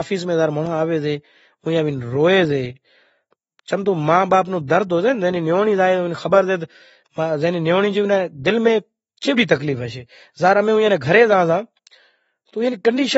تھی ہولی تھی کوئی آنپڑے شیو راتڑی تھی ماہا شیو راتڑی جیکو سئے ایئے میں پوری رات امیں زاگاں سیئاں اینو ورت راکھی سیئاں، چوویہ کلاک رو ایہڑو ورت ہوئیسے ہوارو نوں تقریبن چھ ہجے سیں شروع تھائے بیزے دہاڑے زائے